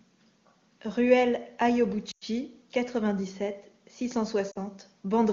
Ruelle Haoibouchie, quatre-vingt-dix-sept, six cent soixante